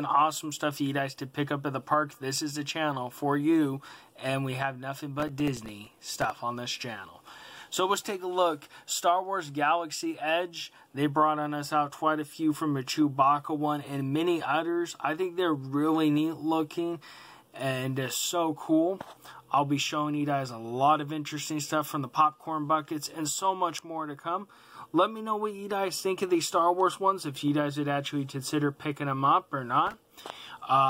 awesome stuff you guys to pick up at the park. This is the channel for you, and we have nothing but Disney stuff on this channel. So let's take a look. Star Wars Galaxy Edge, they brought on us out quite a few from the Chewbacca one and many others. I think they're really neat looking and uh, so cool. I'll be showing you guys a lot of interesting stuff from the popcorn buckets and so much more to come. Let me know what you guys think of these Star Wars ones, if you guys would actually consider picking them up or not.